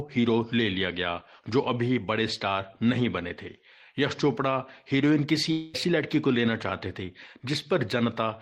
hero ले लिया गया जो अभी बड़े स्टार नहीं बने थे यश चोपड़ा हीरोइन किसी ऐसी लड़की को लेना चाहते थे जिस पर जनता